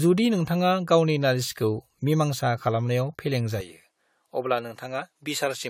जुदि नोंथाङा गावनि नालिसखौ मिमांसा खालामनायाव फेलें जायो, अब्ला नोंथाङा बिसारसिम